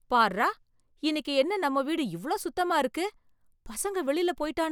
பார்றா, இன்னைக்கு என்ன நம்ம வீடு இவ்ளோ சுத்தமா இருக்கு. பசங்க வெளில